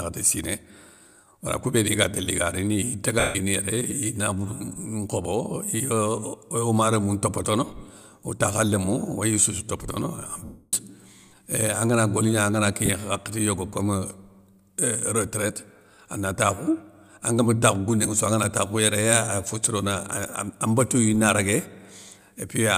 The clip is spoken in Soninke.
siné wala kou béni ga télé iga rini i taguandini yéré i nabourou nkhobo, iyeu o marémou ntopotono o takha lémou, oyissoussou topotono, en plus ééeh angana goligna angana kigné hakhati yogo kom euuh retraite, ana takhou, angama takhou gounénŋa sou angana yéré ya ay fo sirono na an mbétouyou na régué, épui